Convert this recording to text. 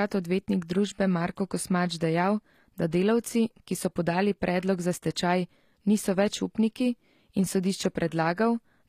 odvetnik družbe Marko Kosmač dejal, da delavci, ki so podali predlog za stečaj, niso več upniki, in sodišču predlagal,